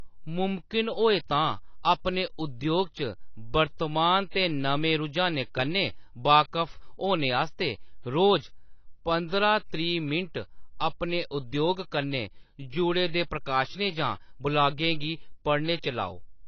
मुमकन होऐ तां अपने उद्योग च वर्तमान ते नमें रुझानें कन्नै बाकफ होने आस्तै रोज पंदरां त्रीह् मिंट अपने उद्योग कन्नै जुड़े दे प्रकाशनें जां ब्लागें गी पढ़ने च लाओ।